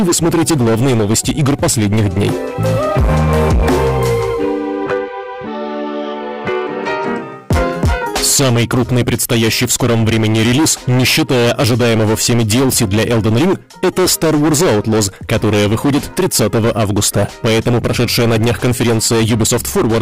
вы смотрите главные новости игр последних дней. Самый крупный предстоящий в скором времени релиз, не считая ожидаемого всеми DLC для Elden Ring, это Star Wars Outlaws, которая выходит 30 августа. Поэтому прошедшая на днях конференция Ubisoft Forward